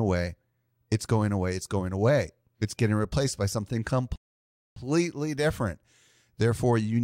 away. It's going away. It's going away. It's getting replaced by something completely different. Therefore, you